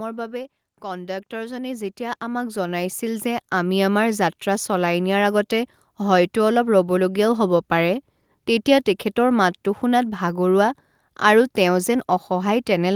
বাবে কণ্ডাক্টৰজনে যেতিয়া আমাক জনাইছিল যে আমি আমাৰ যাত্ৰা চলাই নিয়াৰ আগতে হয়তো অলপ ৰ'বলগীয়াও হ'ব পাৰে তেতিয়া তেখেতৰ মাতটো শুনাত ভাগৰুৱা আৰু তেওঁ যেন অসহায় তেনে